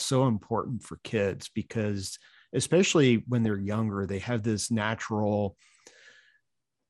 so important for kids because, especially when they're younger, they have this natural